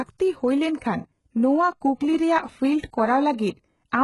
ᱞᱟᱹᱠᱛᱤ ᱦᱳᱭ ᱞᱮᱱᱠᱷᱟᱱ ᱱᱚᱣᱟ ᱠᱩᱠᱞᱤ ᱨᱮᱭᱟᱜ ᱯᱷᱤᱞᱰ ᱠᱚᱨᱟᱣ ᱞᱟᱹᱜᱤᱫ